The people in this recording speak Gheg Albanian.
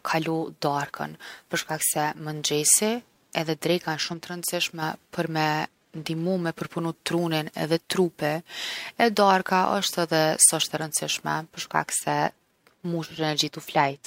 kalu darkën, për shkak se mëngjesi edhe dreka jon shum’ t’rëndsishme për me ndihmu me përpunu trunin e trupi. E darka osht edhe s’osht e rëndsishme për shkak se mushesh energji tu flejt.